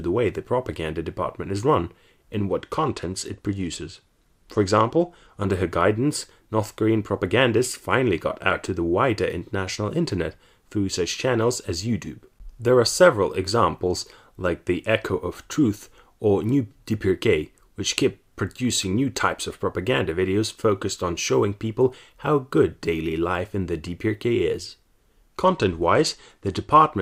the way the propaganda department is run and what contents it produces. For example, under her guidance, North Korean propagandists finally got out to the wider international internet through such channels as YouTube. There are several examples, like the Echo of Truth or New DPRK, which keep producing new types of propaganda videos focused on showing people how good daily life in the DPRK is. Content-wise, the department